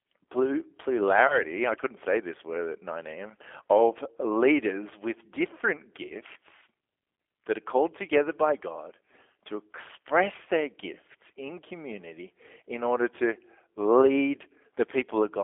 plurality, I couldn't say this word at 9 a.m., of leaders with different gifts that are called together by God to express their gifts in community in order to lead the people of